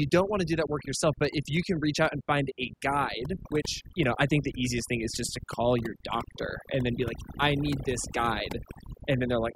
don't want to do that work yourself, but if you can reach out and find a guide, which, you know, I think the easiest thing is just to call your doctor and then be like, "I need this guide." And then they're like,